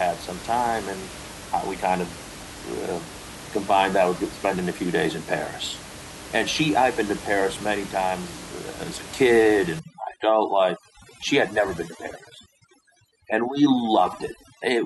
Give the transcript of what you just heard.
had some time, and I, we kind of uh, combined that with spending a few days in Paris. And she, I've been to Paris many times uh, as a kid and my adult life. She had never been to Paris and we loved it. It